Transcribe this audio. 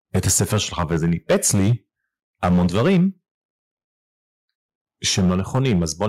את הספר שלך וזה ניפץ לי המון דברים שהם לא נכונים. אז בוא